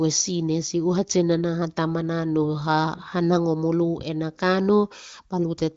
esi ne si. Gu hatsina. hatamana. no hanango mulu ena ka no balute